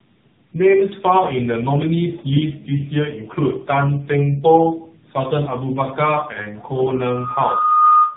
names found in the nominees' list this year include Tan Seng Poh Sultan Abu Bakar and Koh Nguang How